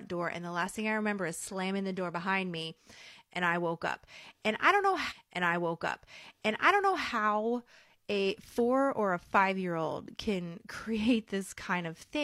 door. And the last thing I remember is slamming the door behind me. And I woke up. And I don't know how a four or a five year old can create this kind of thing.